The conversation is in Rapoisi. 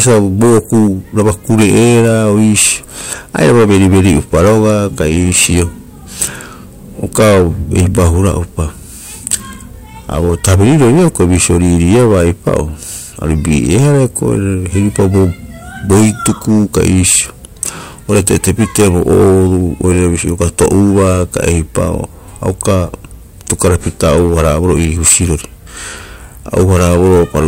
sa bo okuuraba kuree'eeraa o iisio airaba beriberi'upa rogaa kai iisio, uka eipa hura'upa. Ha bo tabirirori hioko'i bisio o riiriiabaa eipa'oo aru bii'eehara hioko'i airare heri'upa bo hituku kai iisio o reterete pitee bo ooru oirare bisio ioka to'ubaa kai eipa'oo. A uka atukarapita ou- haraaboroo ii husurori. A ou- haraaboroo o